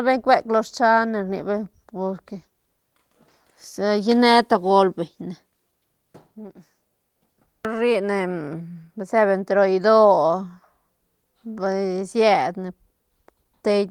beñ cuek lo schan ne rni beñ porque se lline tagol beñ ne rri ne ba se beñ ta roido bal sied ne teine